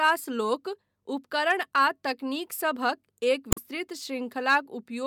रास लोक उपकरण आ तकनीक सभक एक विस्तृत शृंखलाक उपयोग